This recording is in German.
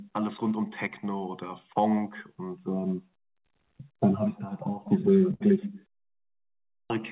alles rund um Techno oder Funk und ähm, dann habe ich da halt auch diese wirklich starken